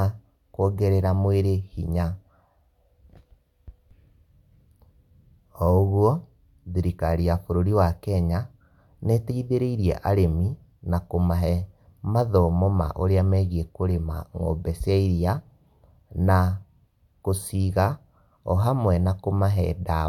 kuongerera mwĩrĩ hinya. Ouguo thirikari ya bũrũri wa Kenya nĩĩteithĩrĩirie arĩmi na kũmahe mathomo ma ũrĩa megiĩ kũrĩma ng'ombe cia iria na gũciiga, o hamwe na kũmahe ndawa